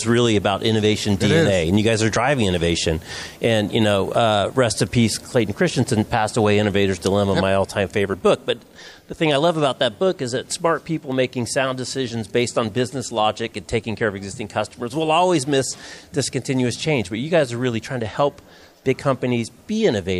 really about innovation DNA, and you guys are driving innovation. And you know, uh, rest in peace, Clayton Christensen passed away. Innovator's Dilemma, yep. my all-time favorite book. But the thing I love about that book is that smart people making sound decisions based on business logic and taking care of existing customers will always miss this continuous change. But you guys are really trying to help big companies be innovative